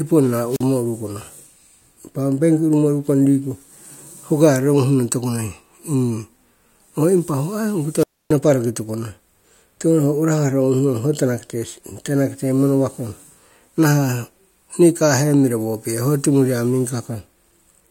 ki ponna urumorukono, impa ong banki ponna urumorukono riku hoko hiya roronguh nong toku noi, tuwongori ho urahah roronguh nong riku ho tanakite monowakung nahah ni kahemiro wo pihe ho timuru ya mingkakong.